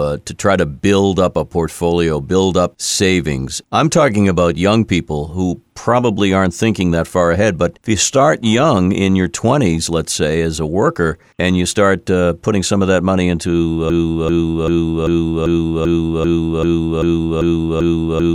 uh, to try to build up a portfolio, build up savings. I'm talking about young people who probably aren't thinking that far ahead, but if you start young in your 20s, let's say as a worker, and you start uh, putting some of that money into uh,